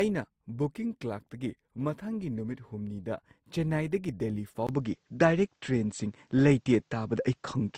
ꯑꯩꯅ ꯕꯨꯀꯤꯡ ꯀ꯭ꯂꯔꯛꯇꯒꯤ ꯃꯊꯪꯒꯤ ꯅꯨꯃꯤꯠ ꯍꯨꯝꯅꯤꯗ ꯆꯦꯟꯅꯥꯢꯗꯒꯤ ꯗꯦꯜꯂꯤ ꯐꯥꯎꯕꯒꯤ ꯗꯥꯢꯔꯦꯛ ꯇ꯭ꯔꯦꯟꯁꯤꯡ ꯂꯩꯇꯦ ꯇꯥꯕꯗ ꯑꯩ ꯈꯪꯈꯤ꯫